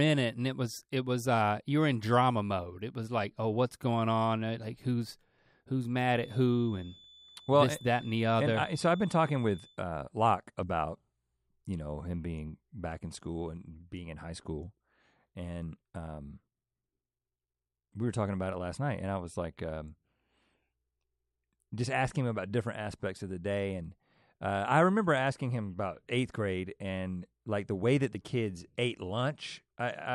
in it, and it was it was uh you were in drama mode. It was like oh what's going on? Uh, like who's who's mad at who and well this, and, that and the other. And I, so I've been talking with uh, Locke about you know him being back in school and being in high school, and um we were talking about it last night, and I was like. um just asking him about different aspects of the day. And uh, I remember asking him about eighth grade and like the way that the kids ate lunch. I, I,